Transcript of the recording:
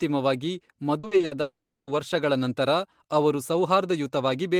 ಅಂತಿಮವಾಗಿ, ಮದುವೆಯಾದ ವರ್ಷಗಳ ನಂತರ, ಅವರು ಸೌಹಾರ್ದಯುತವಾಗಿ